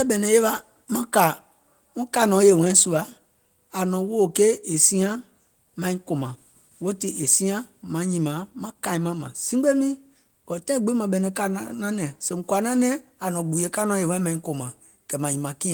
ɓɛ̀nɛ̀ŋ yèwa maŋ kȧ wɔŋ kànɔ̀ɔŋ yè wɛɛ̀ sùà, ȧŋ nɔ̀ɔ̀ŋ wòò keì è siaŋ maiŋ kòmȧŋ, weètii è siaŋ maŋ nyìmȧŋ maŋ kȧìŋ maŋ mȧŋ zimgbe miŋ, ɔ̀ɔ̀ taìŋ gbiŋ mȧŋ ɓɛ̀nɛ̀ŋ kȧ nanɛ̀ŋ, sèèùm kɔ̀ȧ nanɛ̀ŋ, ȧŋ nɔ̀ŋ gbùùyè kȧìŋ nɔ̀ɔŋ yè hɔɛ̀ŋ maìŋ kòmȧŋ, kɛ̀ mȧŋ nyìmàŋ kiìŋ